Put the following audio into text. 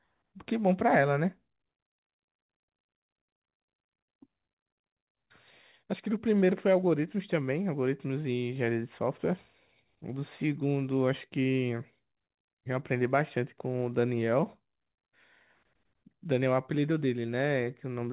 Que bom pra ela, né? Acho que o primeiro foi algoritmos também, algoritmos e engenharia de software. O do segundo, acho que eu aprendi bastante com o Daniel. Daniel é o apelido dele, né? Que é o nome